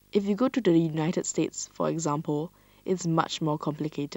if you go to the united states for example it's much more complicated